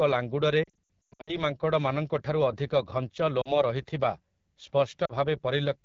ଲାଙ୍ଗୁଡ଼ରେ ମାଈ ମାଙ୍କଡ଼ମାନଙ୍କଠାରୁ ଅଧିକ ଘଞ୍ଚ ଲୋମ ରହିଥିବା ସ୍ପଷ୍ଟଭାବେ ପରିଲକ୍ଷିତ